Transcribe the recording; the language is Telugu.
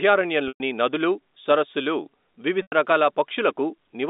అభయారణ్యంలోని నదులు, సరస్సులు వివిధ రకాల పక్షులకు